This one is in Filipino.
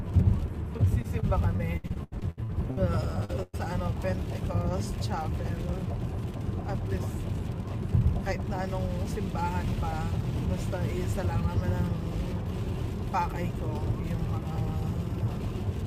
Magsisimba kami uh, sa ano Pentecost Chapel at this kahit na anong simbahan pa basta isa lang naman ang pakay ko yung mga